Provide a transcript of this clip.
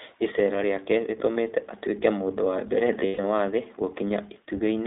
Icera rĩake rĩtũmĩte atuĩke mũndũ wa mbere thĩinĩ wa thĩ gũkinya 'itugĩ-inĩ